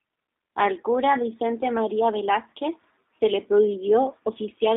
Al cura Vicente María Velásquez se le prohibió oficiar